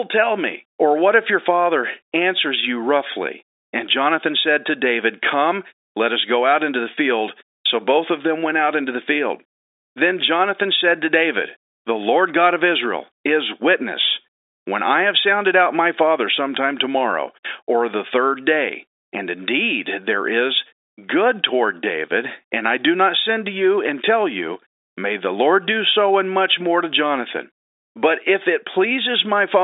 tell me? Or what if your father answers you roughly? And Jonathan said to David, Come, let us go out into the field. So both of them went out into the field. Then Jonathan said to David, The Lord God of Israel is witness. When I have sounded out my father sometime tomorrow, or the third day, and indeed there is good toward David, and I do not send to you and tell you, May the Lord do so and much more to Jonathan. But if it pleases my